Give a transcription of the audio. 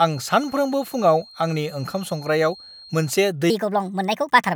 आं सानफ्रोमबो फुंआव आंनि ओंखाम संग्रायाव मोनसे दै गब्लं मोननायखौ बाथारबाय!